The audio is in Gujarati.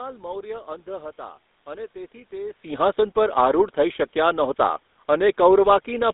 મૌર્ય અંધ હતા અને તેથી તે સિંહાસન પર આરૂઢ થઈ શક્યા નહોતા અને કૌરવાકીના